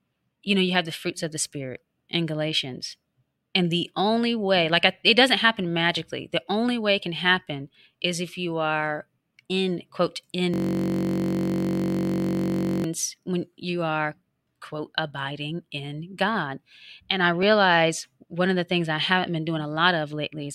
you know, you have the fruits of the spirit in Galatians, and the only way, like, I, it doesn't happen magically. The only way it can happen is if you are in, quote, in means when you are, quote, abiding in God. And I realize one of the things I haven't been doing a lot of lately is